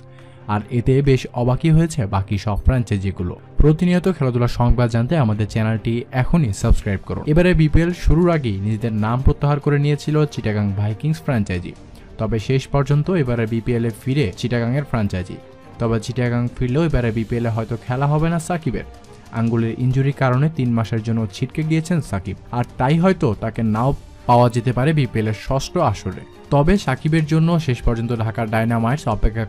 আর এতে বেশ অবাকই হয়েছে বাকি সব যেগুলো প্রতিনিয়ত খেলাধুলার সংবাদ জানতে আমাদের চ্যানেলটি এখনই সাবস্ক্রাইব করুন এবারে বিপিএল শুরুর আগেই নিজেদের নাম প্রত্যাহার করে নিয়েছিল চিটাগাং ভাইকিংস ফ্র্যাঞ্চাইজি তবে শেষ পর্যন্ত এবারে বিপিএলে ফিরে চিটাগাংয়ের ফ্রাঞ্চাইজি তবে চিটাগাং ফিরলেও এবারে বিপিএলে হয়তো খেলা হবে না সাকিবের আঙ্গুলের ইঞ্জুরির কারণে তিন মাসের জন্য ছিটকে গিয়েছেন সাকিব আর তাই হয়তো তাকে নাও পাওয়া যেতে পারে বিপিএলের ষষ্ঠ আসরে তবে সাকিবের জন্য শেষ পর্যন্ত ঢাকা ডায়নামাইটস অপেক্ষা